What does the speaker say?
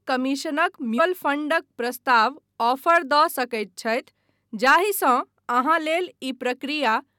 कमीशनक mutual फंडक प्रस्ताव offer दऽ सकैत छथि, जाहिसँ अहाँ लेल ई प्रक्रिया